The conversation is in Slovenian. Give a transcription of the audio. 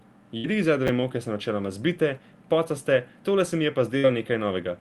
Jedi iz ajdove moke so načeloma zbite, pocaste, tole se mi je pa zdelo nekaj novega.